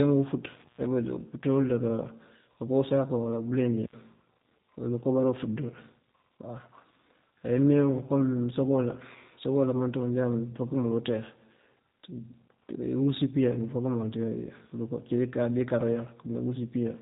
ufúuţ pëënţúyël dinka busaanku, uwala bëëleenj yul koobáará ufúuţ dul waw. Ayí meeyunk koom mëësobeela, mëësobeela mëënţëmun jáaţ fëënkëmël dí unţuye. Dindúuţ piya, dí ikáaro iyan, dindúuţ piya